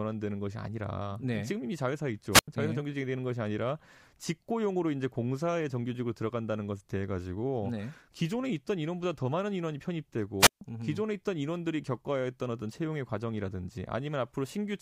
전환되는 것이 아니라 네. 지금 이미 자회사 있죠. 자회사 네. 정규직이 되는 것이 아니라 직고용으로 이제 공사의 정규직으로 들어간다는 것에 대해 가지고 네. 기존에 있던 인원보다 더 많은 인원이 편입되고 음흠. 기존에 있던 인원들이 겪어야 했던 어떤 채용의 과정이라든지 아니면 앞으로 신규